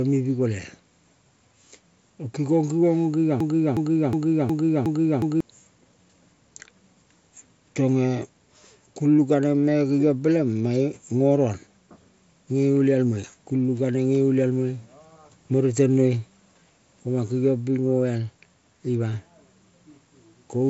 kemo pi kole. Kingong, kingong ong kengiong tange kulung kaneng me, kengiong peleng mae ngo ron nge. Olialmoi kulang kaneng nge olialmoi mo reteng noi mang kengiong pi ngoial ima ko